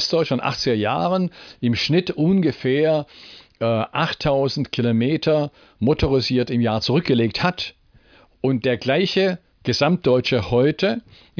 Westdeutschland 80er Jahren, im Schnitt ungefähr äh, 8000 Kilometer motorisiert im Jahr zurückgelegt hat und der gleiche Gesamtdeutsche heute